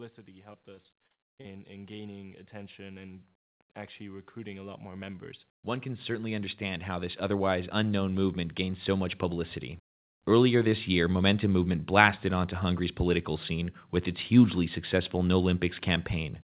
publicity helped us in in gaining attention and actually recruiting a lot more members. One can certainly understand how this otherwise unknown movement gained so much publicity. Earlier this year, Momentum Movement blasted onto Hungary's political scene with its hugely successful No Olympics campaign.